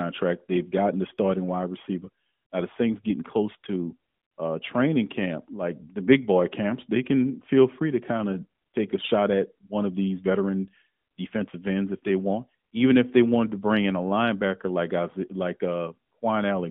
contract. They've gotten the starting wide receiver. Now the Saints getting close to uh, training camp, like the big boy camps. They can feel free to kind of take a shot at one of these veteran defensive ends if they want even if they wanted to bring in a linebacker like like uh Kwon